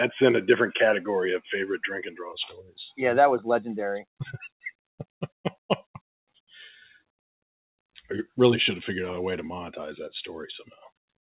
That's in a different category of favorite drink and draw stories. Yeah, that was legendary. I really should have figured out a way to monetize that story somehow.